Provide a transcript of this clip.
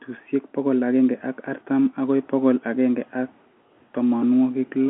putusyek pokol agenge ak artam agoi pokol agenge ak tamanwogik